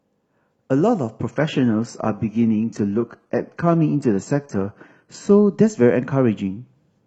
a lot of professionals are beginning to look at coming into the sector so that's very encouraging